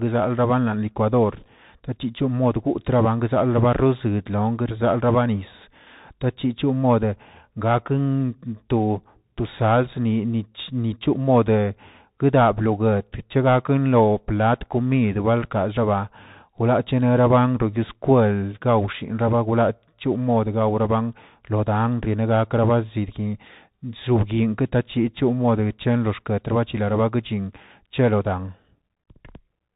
guzal raban la licuador, tachichon modə gud trabanzakꞌ rabazidlong rzalrabani, tachichon mode gaken to- to salsni, nitch- nitchon modə guda bloguət chegaken lo plat komid balkaxaba wla chenaraban yuskwel gawxin garabawla chon modgawraban lo dan renegakrgan zidgui chzobyinꞌ kata chin chon mode chan lo xketro bachilari baguchin chelodan.